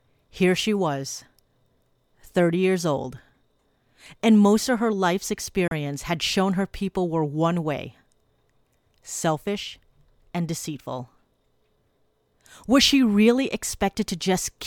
Here she was, 30 years old, and most of her life's experience had shown her people were one way selfish and deceitful. Was she really expected to just